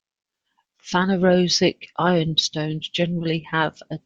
Phanerozoic ironstones generally have a